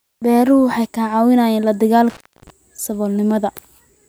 Beeruhu waxay ka caawiyaan la dagaallanka saboolnimada.